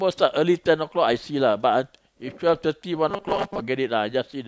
start early ten o-clock I see lah but if twelve thirty one o-clock forget it lah I just see the